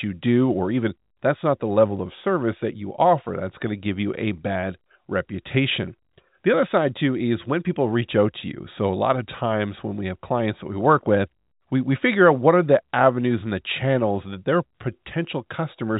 you do, or even that's not the level of service that you offer. That's going to give you a bad reputation. The other side too is when people reach out to you. So a lot of times when we have clients that we work with, we, we figure out what are the avenues and the channels that their potential customers